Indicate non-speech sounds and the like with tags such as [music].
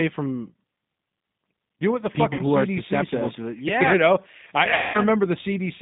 from do what the fucking who CDC says. The, [laughs] yeah, you know, I, yeah, remember the CDC